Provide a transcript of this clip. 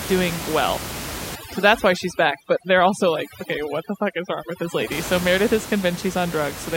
doing well. So that's why she's back. But they're also like, okay, what the fuck is wrong with this lady? So Meredith is convinced she's on drugs, so they